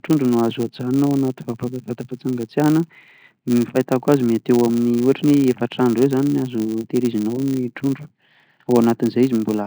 trondro no azo ajanona ao anaty vata fampangatsiahana? ny fahitako azy mety eo amin'ny ohatra hoe eo amin'ny efatra andro eo izany no azo tehirizina ao ny trondro, ao anatin'izay izy mbola